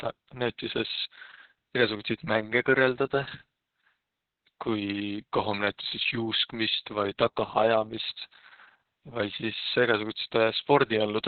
näütüses egasugutsit mänge kõrraldadeh. Kui koh om näütüses juuskmist vai takah ajamist. Vai sis egäsugutsidõ spordiallu